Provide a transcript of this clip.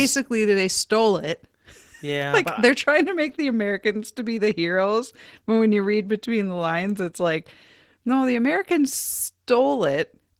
basically they stole it. Yeah, like but... they're trying to make the Americans to be the heroes, but when you read between the lines, it's like, no, the Americans stole it,